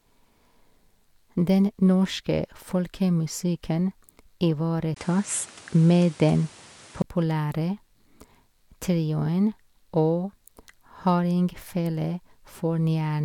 Den norske folkemusikken ivaretas med den populære trioen og hardingfelefornyerne